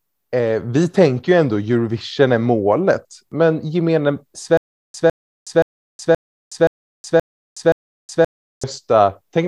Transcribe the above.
eh, vi tänker ju ändå Eurovision är målet, men gemene svensk rösta, tänker